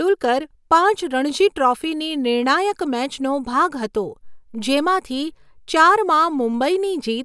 તેંડુલકર પાંચ રણજી ટ્રોફીની નિર્ણાયક મેચનો ભાગ હતો જેમાંથી ચારમાં મુંબઇની જીત